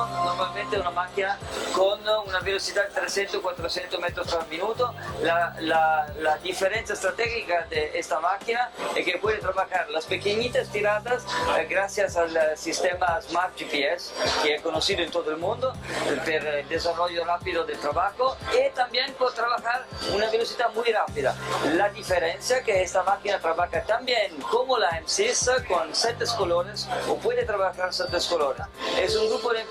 normalmente una máquina con una velocidad de 300, 400 metros por minuto. La, diferencia estratégica de esta máquina es que puede trabajar las pequeñitas tiradas eh, gracias al eh, sistema Smart GPS, que es conocido en todo el mundo, per eh, desarrollar desarrollo rápido de trabajo y también por trabajar una velocidad muy rápida. La diferencia que esta máquina trabaja también como la M6 con 7 colores o puede trabajar 7 colores. Es un grupo de